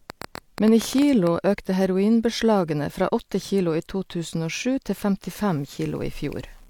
Men i kilo økte heroinbeslagene fra 8 kilo i 2007 til 55 kilo i fjor.